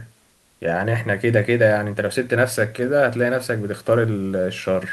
يعني احنا كده كده يعني انت لو سبت نفسك كده هتلاقي نفسك بتختار ال- الشر